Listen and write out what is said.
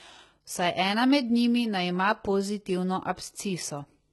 Vsaj ena med njimi naj ima pozitivno absciso.